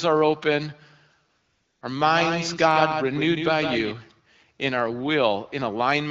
are open, our minds, God, renewed by you, in our will, in alignment